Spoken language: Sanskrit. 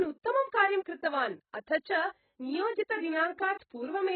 उत्तमं कार्यं कृतवान् अथ च नियोजितदिनाङ्कात् पूर्वमेव